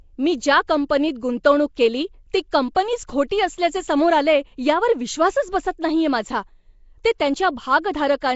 मी ज्या कंपनीत गुंतवणूक केली ती कंपनीच खोटी असल्याचे समोर आलेय यावर विश्वासच बसत नाहीये माझा. ते त्यांच्या भागधारकांशी